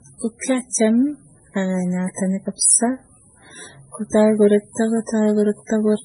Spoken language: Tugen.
ko kiatiem akanyaa tanyi kapsaa, kotai korekta kotai korekta porta